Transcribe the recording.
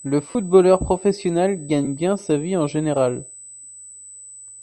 Le footballeur professionnel gagne bien sa vie en général